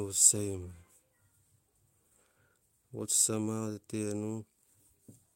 vots sasai ma. Vots sasama va tete nu,